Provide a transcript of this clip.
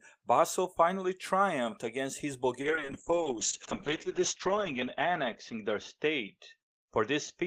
Basil finally triumphed against his Bulgarian foes, completely destroying and annexing their state. For this